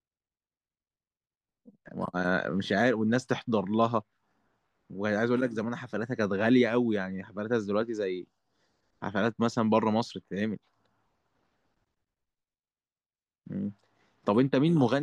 ما- مش عارف والناس تحضر لها وعايز اقول لك زمان حفلاتها كانت غاليه قوي يعني حفلاتها دلوقتي زي حفلات مثلا بره مصر بتتعمل مم. طب انت مين مغني